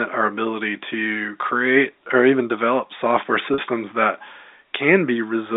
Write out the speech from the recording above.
our ability to create or even develop software systems that can be